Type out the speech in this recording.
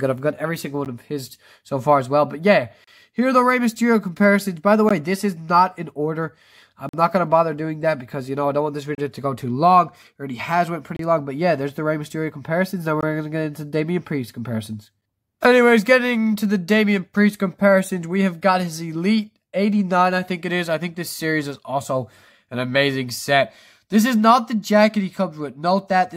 good. I've got every single one of his so far as well. But yeah, here are the Rey Mysterio comparisons. By the way, this is not in order. I'm not going to bother doing that because, you know, I don't want this video to go too long. It already has went pretty long. But yeah, there's the Rey Mysterio comparisons. Now we're going to get into Damian Priest comparisons. Anyways, getting to the Damian Priest comparisons, we have got his Elite 89, I think it is. I think this series is also an amazing set. This is not the jacket he comes with. Note that